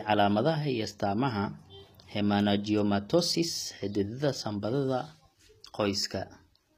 calaamadaha iyo astaamaha Hemangiomatosis, xididdada sambabada qoyska?